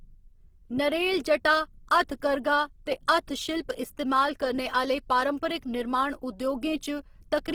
नरेल जटा, हथकरघा ते हत्थशिल्प इस्तेमाल करने आह्‌‌‌ले पारंपरक निर्माण उद्योगें च